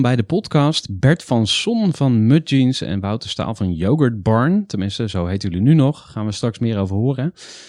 bij de podcast. Bert van Son van Jeans en Wouter Staal van Yogurt Barn. Tenminste, zo heten jullie nu nog. Gaan we straks meer over horen.